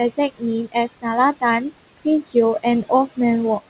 exact name as Nalla Tan Chris Yeo and Othman Wok